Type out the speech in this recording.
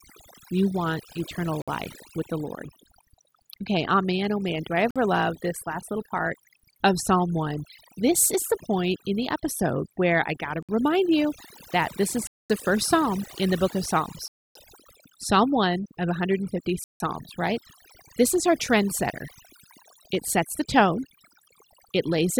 You want eternal life with the Lord. Okay, oh man, oh man, do I ever love this last little part of Psalm 1? This is the point in the episode where I got to remind you that this is the first psalm in the book of Psalms. Psalm 1 of 150 Psalms, right? This is our trendsetter. It sets the tone, it lays the